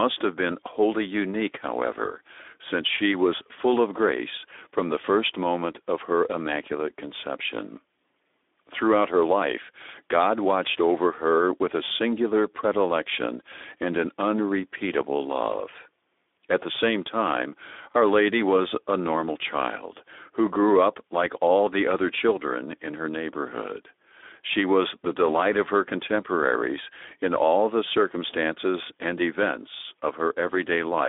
must have been wholly unique, however, since she was full of grace from the first moment of her Immaculate Conception. Throughout her life, God watched over her with a singular predilection and an unrepeatable love. At the same time, Our Lady was a normal child who grew up like all the other children in her neighborhood. She was the delight of her contemporaries in all the circumstances and events of her everyday life